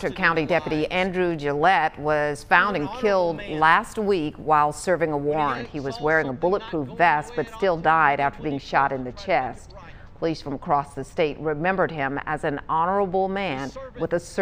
County Deputy Andrew Gillette was found and killed last week while serving a warrant. He was wearing a bulletproof vest but still died after being shot in the chest. Police from across the state remembered him as an honorable man with a